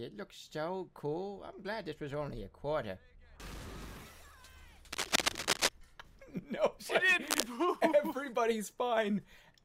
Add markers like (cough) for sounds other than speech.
It looks so cool. I'm glad this was only a quarter. (laughs) no, she didn't. Everybody's fine.